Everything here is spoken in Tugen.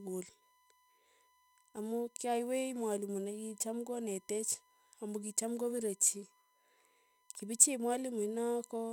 sukul, amu kyawei mwalimu nikicham konetech, amu kicham kopire chii, kipichii mwalimu inoo ko